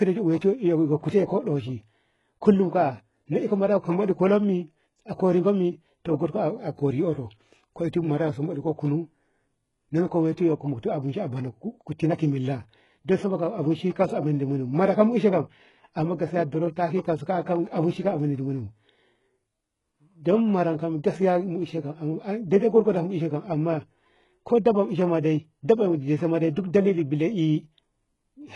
kuri weiti ko ɗaushi kullum ka lai iko mara kum badi ko lami a koriko mi to a kori oddo koti mara sumbodi ko kunnum na ko waiti abinci a bono ka tinati milla dan saboda abinci kasa abindamu maraka mu ishi ka dora tasi abinci menemu bu dan mu ranka gaskiya mu isheka ey daidai gwargodo mu ishenka amma ko dabba ma ishenka de dabba mu zeka ma de duk dalili